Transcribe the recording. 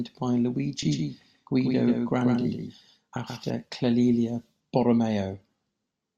by Luigi Guido Grandi after Clelia Borromeo.